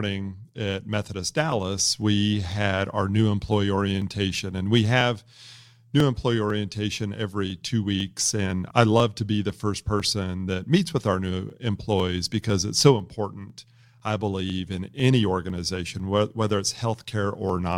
morning at Methodist Dallas, we had our new employee orientation, and we have new employee orientation every two weeks. And I love to be the first person that meets with our new employees because it's so important, I believe, in any organization, whether it's healthcare or